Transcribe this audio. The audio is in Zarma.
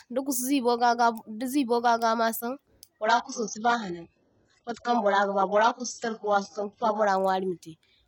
da kusu zebo gaga dazebo gaga masaŋ burra kuso sibahanaŋ matokaŋ burra gaba, burra kusu sitarka wasi saŋkufo burra nwari matar katai